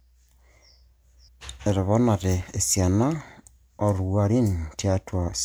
Eteponate esiana orwarin tiatwa